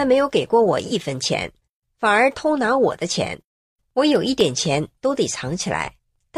没有给过我一分钱，反而偷拿我的钱。我有一点钱都得藏起来，